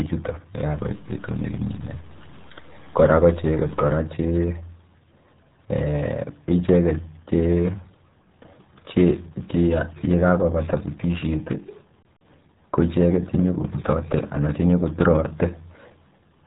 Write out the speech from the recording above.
chutoon ye kakoit betut nekimine ichegeet kora che eeh ichegeet che che ye kakobata butisiet ichegeet che nyo kotareteen